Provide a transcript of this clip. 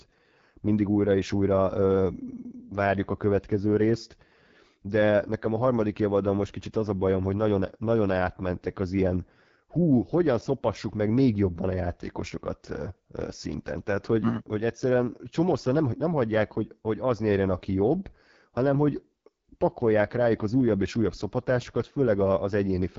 mindig újra és újra ö, várjuk a következő részt, de nekem a harmadik évadban most kicsit az a bajom, hogy nagyon, nagyon átmentek az ilyen hú, hogyan szopassuk meg még jobban a játékosokat ö, ö, szinten. Tehát, hogy, mm. hogy egyszerűen csomószor nem, nem hagyják, hogy, hogy az nyerjen, aki jobb, hanem hogy pakolják rájuk az újabb és újabb szopatásokat, főleg az egyéni